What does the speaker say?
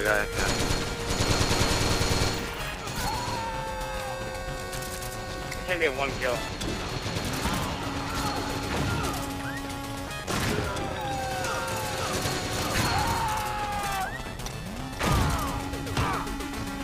guys here. I can't get one kill.